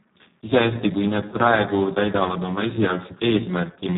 Iseasi, kui hästi need praegu täidavad oma esialgset eesmärki,